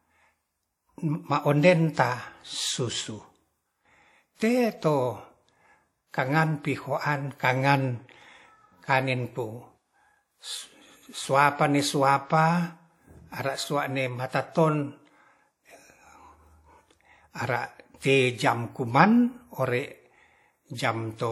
ma onden ta susu te'to karngan pi hoan kangan kanen ko suapan ne suapa ara suane matarton ara ti jam kuman ore jam to